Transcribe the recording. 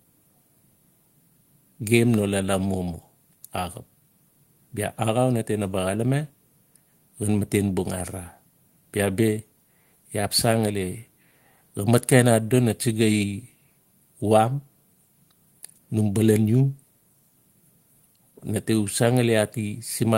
gem no lalamua mu axap. Bia axau nate naba xalame xhan matenbung arara. Bia bi iaa xap san ngali no mat kain adodo na tsigai wuam, num balan iu, nate u san ngali ati semarang